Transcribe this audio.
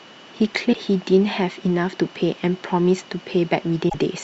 he claimed he didn't have enough to pay and promised to pay back within days